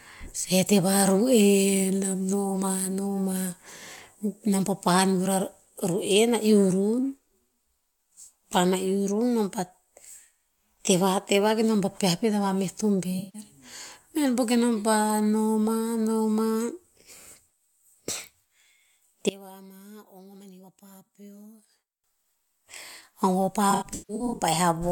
He tevah mah ru'en, a no mah- no mah. Nom pah pahan vur a ru'en, a iurun. Pahan a iurun nom pah teva- teva nom pah peah pet hava meh tober. Bihaen po ke nom no mah- no mah. Teva mah, ong mah mani vapapeoh ong vapapeoh, pa'eh a